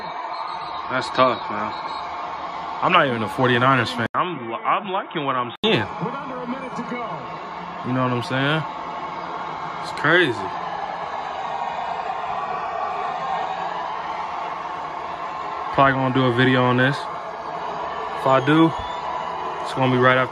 That's tough, man. I'm not even a 49ers fan. I'm I'm liking what I'm seeing. You know what I'm saying? It's crazy. Probably gonna do a video on this. If I do, it's gonna be right after